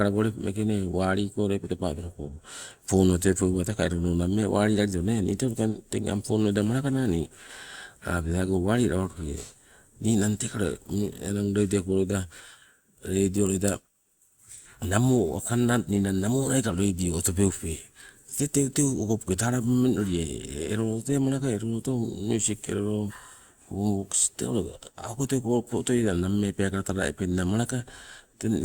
peekalago nee waliko phone otopeulia ka tee elo loo nammee wali alito. Teng aang phone loida malaka nii teego wali lalawalupe, ninang tee ka ule reidio ko loida, reidio loida namo wakanna ninang namo naika otopeupe, tete tee teu okopoke talawabima melinoliai, elo loo tee malaka, elo loo tee miusik, elo loo bumboks tee ule auka teuka otoie nammee peekala talala epenna malaka teng